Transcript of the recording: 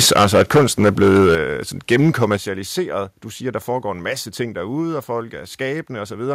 altså at kunsten er blevet øh, sådan gennemkommercialiseret. Du siger, der foregår en masse ting derude, og folk er skabende osv.